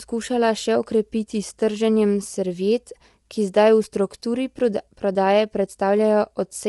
poskušala še okrepiti s trženjem serviet, ki zdaj v strukturi prodaje predstavljajo od